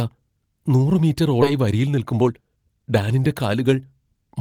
നൂറ് മീറ്റർ ഓട്ടത്തിനായി വരിയിൽ നിൽക്കുമ്പോൾ ഡാനിന്റെ കാലുകൾ